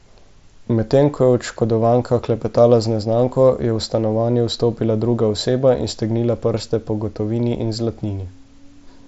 Medtem ko je oškodovanka klepetala z neznanko, je v stanovanje vstopila druga oseba in stegnila prste po gotovini in zlatnini.